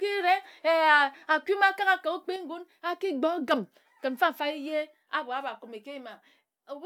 ki re ea aku mma a kagha ka okpi ngunn a ki gbo ogim kən mfanfa eye abho a bha kume ka eyim a obhu